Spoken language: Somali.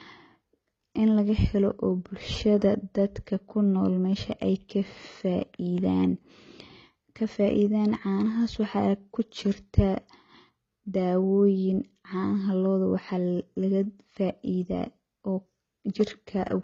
,in laga helo oo bulshada dadka ku nool meesha ay ka faaidaan, ka faaidaan. Canahaas waxaa ku jnirtaa dawooyin, canaha looda waxaa laga faaidaa oo jirka u